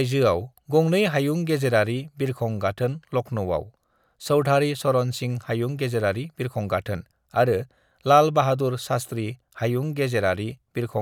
रायजोआव गंनै हायुं गेजेरारि बिरखं गाथोन लखनऊआव (चौधारि चरण सिं हायुं गेजेरारि बिरखं गाथोन) आरो लाल बाहादुर शास्त्रि हायुं गेजेरारि बिरखं